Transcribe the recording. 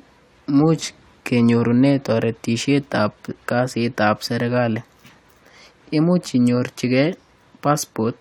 negemuch kenyorunee toretishetzb kasit ab serikali. Imuch inyorchigei passport